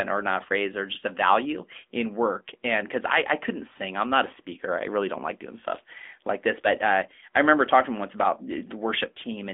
or not a phrase, or just a value in work. And cause I, I couldn't sing. I'm not a speaker. I really don't like doing stuff like this, but, uh, I remember talking to him once about the worship team and